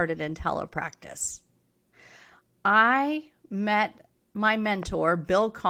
started in telepractice. I met my mentor, Bill